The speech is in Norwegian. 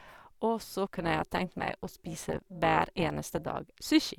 Og så kunne jeg ha tenkt meg å spise hver eneste dag sushi.